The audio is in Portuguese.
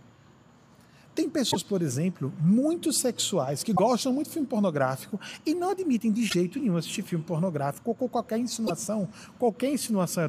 Tem pessoas, por exemplo, muito sexuais, que gostam muito de filme pornográfico e não admitem de jeito nenhum assistir filme pornográfico ou qualquer insinuação, qualquer insinuação